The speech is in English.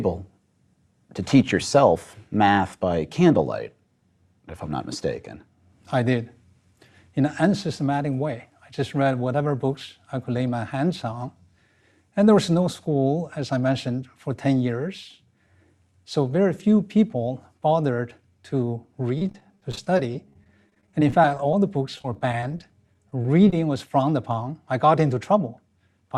able to teach yourself math by candlelight, if I'm not mistaken. I did. In an unsystematic way, I just read whatever books I could lay my hands on. And there was no school, as I mentioned, for 10 years. So very few people bothered to read, to study. And in fact, all the books were banned. Reading was frowned upon. I got into trouble by